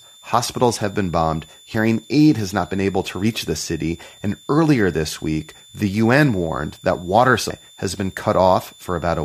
hospitals have been bombed, humanitarian aid has not been able to reach the city, and earlier this week, the UN warned that water supply has been cut off for about a